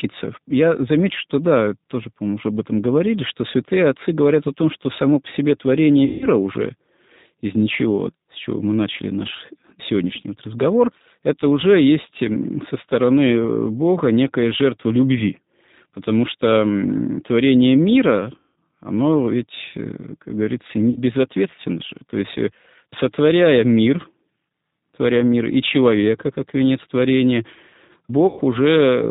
Я замечу, что да, тоже, по-моему, уже об этом говорили, что святые отцы говорят о том, что само по себе творение мира уже из ничего, с чего мы начали наш сегодняшний вот разговор, это уже есть со стороны Бога некая жертва любви. Потому что творение мира, оно ведь, э, как говорится, не безответственно же. То есть, э, сотворяя мир, творя мир и человека как венец творения, Бог уже